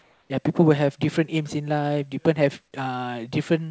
ya people will have different aims in life people will have uh different